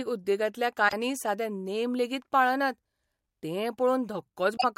उद्देगांतल्या कांय वाठारांनी सादे नेम लेगीत पाळनात तें पळोवन धक्कोच म्हाका.